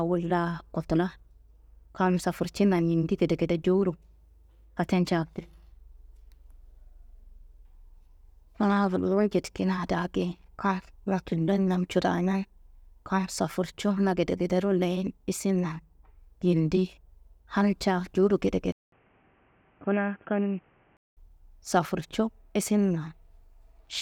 wolla kotula, kam safurcinnan yindi gedegede jowuro katenca. Kuna gullu njedikina daa geyi kam na tullon namcu daanan kam safurcu na gedegedero leyin isinna yindi halca jowuro gedegede. Kuna kam safurcu isinna